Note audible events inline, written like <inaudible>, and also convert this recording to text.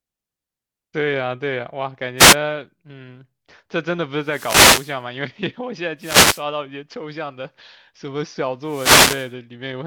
对呀，对呀，哇，感觉，嗯，这真的不是在搞抽象吗？因为 <laughs> 我现在经常会刷到一些抽象的，什么小作文之类的，里面有